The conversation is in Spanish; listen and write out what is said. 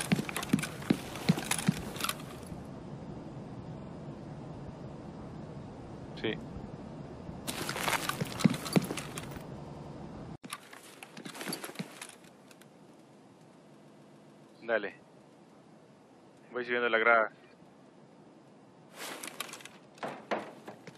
Sí. Dale. Voy subiendo la grada.